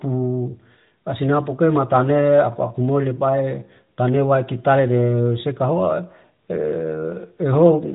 kasinapu ke matane aku akumole pae tane wai kitalede sekahoa